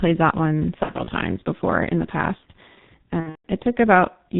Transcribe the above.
played that one several times before in the past. Um, it took about, you